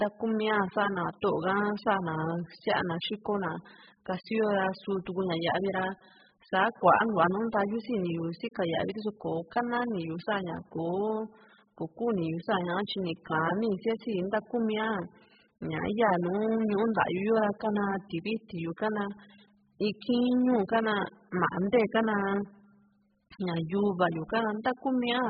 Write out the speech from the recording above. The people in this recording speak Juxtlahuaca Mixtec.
ntakumía sa´ana tóo ka sana síana xikó na kasiyo ra sutuku a yavi ra sa kuantua nu ntayu sini yu sika yavi riso kò´o kanani yu sa´ña kò´o kokuniyu sa´a ñaka tyi ni kaami síasi ntakuu mia ña íya nùù ñuu ntayuyo ra ka´na tiviti yu ka´na iki´n íñu ka´na mante ka´na ña yuva yu ntakumíaa